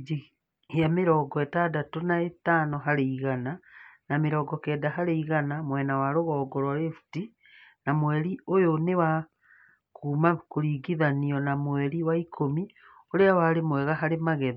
gĩa mĩrongo ĩtadatũ na ĩtano harĩ igana na mĩrongo kenda harĩ igana mwena wa rũgongo rwa Rift na mweri ũyũ nĩ wa kũũma kũringithanio na mweri wa ikumi, ũrĩa warĩ mwega harĩ magetha